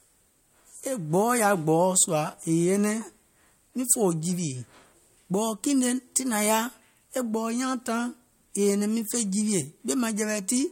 e gbɔ̀ɔ yaȧ gbɔ̀ɔ sùȧ è nyɛnɛŋ mìŋ fòo jiwiè, gbɔ̀ɔ̀ kiìŋ ne, tiŋ nȧŋ yaȧ, e gbɔ̀ɔ̀ nyaàntàaŋ, è nyɛ̀nɛ̀ìm miŋ fè jiwiè, e ɓìèmȧŋjɛ̀wɛ̀ tii,